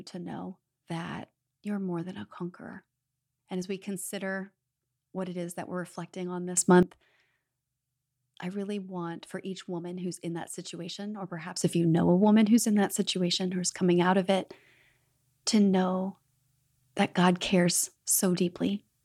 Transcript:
to know that you're more than a conqueror. And as we consider what it is that we're reflecting on this month, I really want for each woman who's in that situation, or perhaps if you know a woman who's in that situation or is coming out of it, to know that God cares so deeply